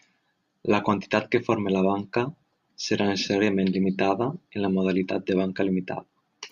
La quantitat que forme la banca serà necessàriament limitada en la modalitat de banca limitada.